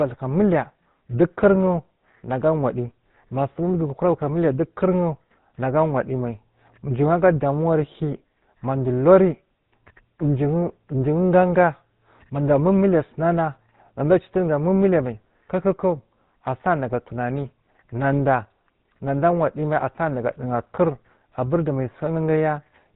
bataka miliya du kuriun nagu awadiyi masun dugu kora butuma miliya dowo kurwona gu a waddiyi mai jiyi a ga damuwar hiyyi manada wuri maduwoga ga manada amumuliya su nana hada acitiri ga muwomuli ya mai kuwokuku a sari daga tunanai nada nada a wadi mai asarida ga duhakur abur da mai suka gangaya